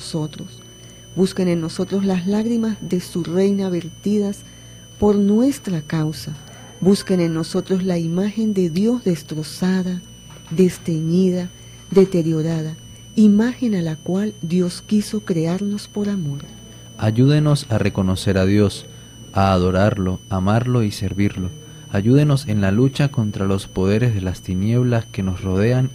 nosotros. Busquen en nosotros las lágrimas de su reina vertidas por nuestra causa. Busquen en nosotros la imagen de Dios destrozada, desteñida, deteriorada imagen a la cual Dios quiso crearnos por amor. Ayúdenos a reconocer a Dios, a adorarlo, amarlo y servirlo. Ayúdenos en la lucha contra los poderes de las tinieblas que nos rodean